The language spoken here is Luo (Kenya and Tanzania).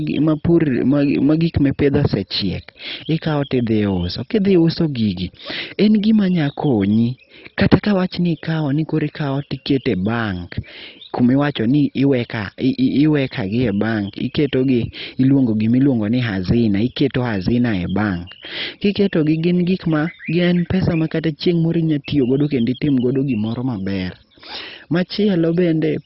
ma pur ma gik mipidho osechiek ikao tidhi iuso, kidhi iuso gigi en gima nya konyi kata ka awach ni koro ikaw to ikete bank kumiwachoni iweka gi e bank, iketogi e gimi luongo ni [sc]hazina, iketo hazina e bank. Kiketogi gin gikma gin pesa ma chieng moro inyalo tiyo go ma itim go gima ber. Machielo bende